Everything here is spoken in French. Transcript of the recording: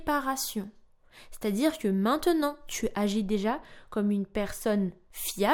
préparation. C'est-à-dire que maintenant, tu agis déjà comme une personne fiable,